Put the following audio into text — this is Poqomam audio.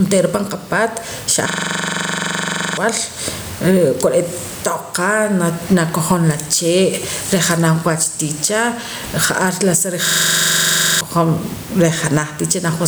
onteera pan qapaat xah meesb'al re' kore'eet toqa nakojom la chee' reh janaj wach tiicha ja'ar la si nakojom reh janaj wach tiicha